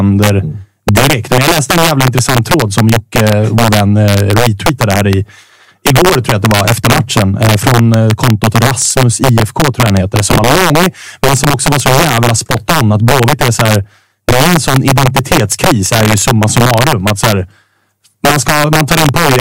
sönder mm. direkt. Men jag läste en jävla intressant tråd som Jocke, vår vän, eh, retweetade här i Igår tror jag att det var, efter mm. matchen, eh, från eh, kontot Rasmus IFK, tror jag han heter, som var lång, men som också var så jävla spot on. Att Blåvitt är så här, det är en sån identitetskris, är ju summa summarum. Att så här, man, ska, man tar in Poja,